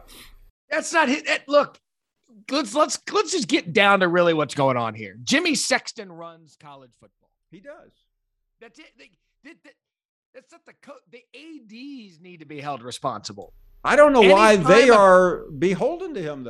That's not his. That, look, let's let's let's just get down to really what's going on here. Jimmy Sexton runs college football. He does. That's it. They, they, they, that's not the co- the ads need to be held responsible. I don't know Anytime why they a, are beholden to him,